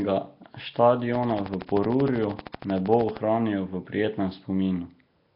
štadiona v Porurju ne bo ohranil v prijetnem spominu.